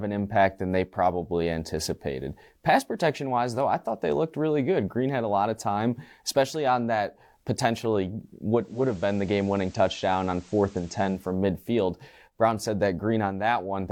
an impact than they probably anticipated. Pass protection wise, though, I thought they looked really good. Greene had a lot of time, especially on that potentially what would have been the game winning touchdown on fourth and 10 from midfield. Brown said that Greene on that one,